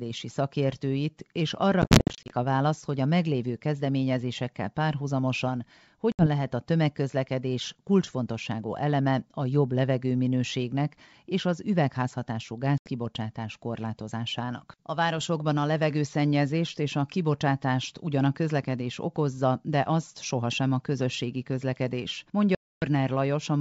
szakértőit, és arra keresték a választ, hogy a meglévő kezdeményezésekkel párhuzamosan hogyan lehet a tömegközlekedés kulcsfontosságú eleme a jobb levegőminőségnek és az üvegházhatású gázkibocsátás korlátozásának. A városokban a levegőszennyezést és a kibocsátást ugyan a közlekedés okozza, de azt sohasem a közösségi közlekedés, mondja Dorner Lajos, a